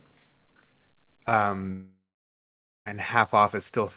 Um, and half off is still